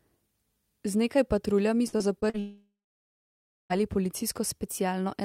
Z nekaj patruljami so zaprli poklicali policijsko specialno